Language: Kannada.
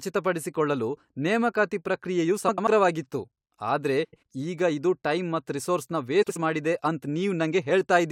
ಖಚಿತಪಡಿಸಿಕೊಳ್ಳಲು ನೇಮಕಾತಿ ಪ್ರಕ್ರಿಯೆಯು ಸಮಗ್ರವಾಗಿತ್ತು, ಆದ್ರೆ ಈಗ ಇದು ಟೈಮ್ ಮತ್ ರಿಸೋರ್ಸ್ನ ವೇಸ್ಟ್ ಮಾಡಿದೆ ಅಂತ್ ನೀವ್ ನಂಗೆ ಹೇಳ್ತ